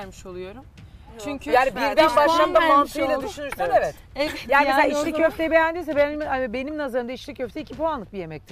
vermiş oluyorum. Çünkü Yani birden başlamda puan baştan da mantığıyla düşünürsen evet. Evet, Yani, mesela içli zaman- köfteyi beğendiyse benim hani benim nazarımda içli köfte iki puanlık bir yemektir